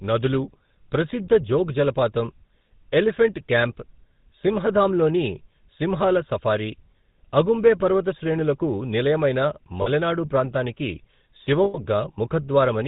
నదులు, ప్రసిద్ధ జోగ్ జలపాతం, ఎలిఫెంట్ క్యాంప్, సింహధామ్లోని సింహాల సఫారీ, అగుంబే పర్వత శ్రేణులకు నిలయమైన మలెనాడు ప్రాంతానికి శివమొగ్గ ముఖద్వారమని